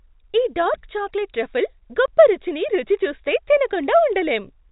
ఈ dark chocolate truffle గొప్ప రుచిని రుచి చూస్తే తినకుండా ఉండలేం.